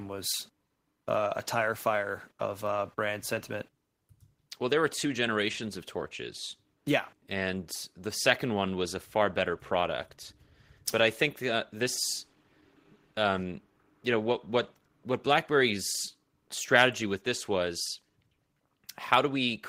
was uh, a tire fire of uh, brand sentiment. Well, there were two generations of torches. Yeah, and the second one was a far better product, but I think uh, this, um, you know, what what what BlackBerry's strategy with this was, how do we